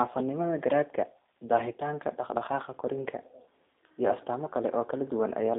Naafanimada garaadka, daahitaanka dhaqdhaqaaqa korriinka, iyo astaamo kale oo kala duwan ayaa